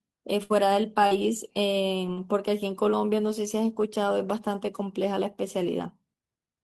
eh, fuera del país, en- porque aquí en Colombia, no sé si has escuchado, es bastante compleja la especialidad.